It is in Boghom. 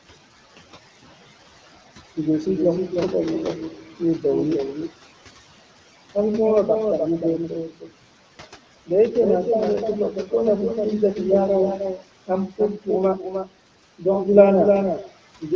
gwisi gyok kobo ni dauni, am kuma am bak takni baiko. Dayike maa tak baiko pang ko kona da ti tuh dati yaarawu am puut tukghima, dog dula nan. Dul